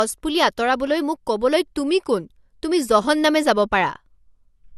গছপুলি আঁতৰাবলৈ মোক ক'বলৈ তুমি কোন? তুমি জহন্নামে যাব পাৰা